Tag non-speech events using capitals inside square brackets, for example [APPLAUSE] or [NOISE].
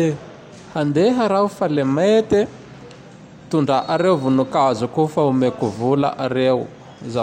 [NOISE] Handeha [NOISE] raho [NOISE] fa le [NOISE] mete, [NOISE] tondra areo [NOISE] vonikazoko o [NOISE] fa omeko [NOISE] vola [NOISE] areo;